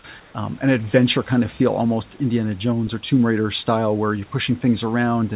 um, an adventure kind of feel, almost Indiana Jones or Tomb Raider style, where you're pushing things around